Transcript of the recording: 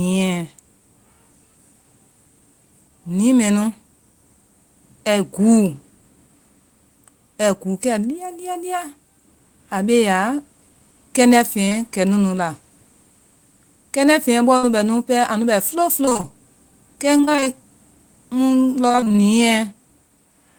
nii, nii mɛnu ai guu ai guu kɛ liya liya liya a beenya kɛndɛ feyɛ kɛnunu la. Kɛndɛ feyɛ bɔɔ nu bɛ, anu pɛɛ anu bɛ fulo fulo, kɛ ŋgaee, ndɔ niiɛ